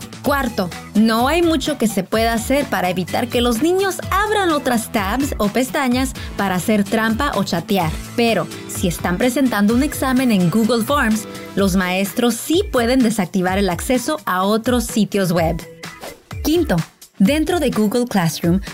Cuarto, no hay mucho que se pueda hacer para evitar que los niños abran otras tabs o pestañas para hacer trampa o chatear, pero si están presentando un examen en Google Forms, los maestros sí pueden desactivar el acceso a otros sitios web. Quinto, Dentro de Google Classroom,